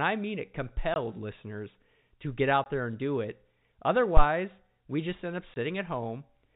I mean it compelled, listeners, to get out there and do it. Otherwise, we just end up sitting at home